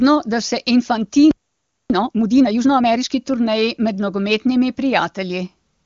da se Infantino mudi na južnoameriški turneji med nogometnimi prijatelji.